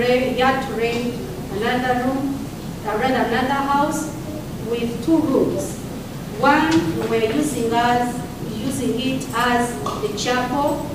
he had to rent another room, I uh, rent another house with two rooms. One we were using as using it as the chapel